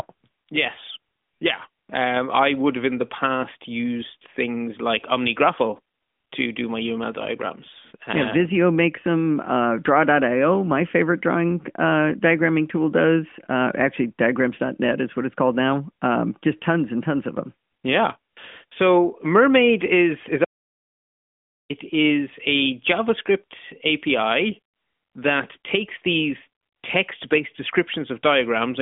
Yes. Yeah. Um, I would have in the past used things like OmniGraffle to do my UML diagrams. Um, yeah, uh, Visio makes them. Uh, draw.io, my favorite drawing uh, diagramming tool, does. Uh, actually, diagrams.net is what it's called now. Um, just tons and tons of them. Yeah. So Mermaid is is it is a JavaScript API that takes these text-based descriptions of diagrams